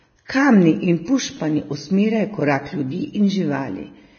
Kamni in pušpani usmerjajo korak ljudi in živali.